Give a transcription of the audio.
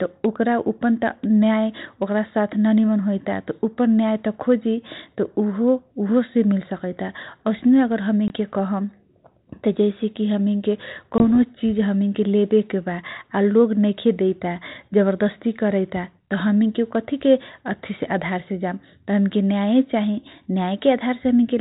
ओकरा उपन न्याय वकारा साथ नमिल्ला त औसने अगर हामी के कहम जेसेकी हामी के कौनो चिज लेबे के बा लोग नदेयिता जबर्दस्ती न्याय चाहिँ न्याय के आधार से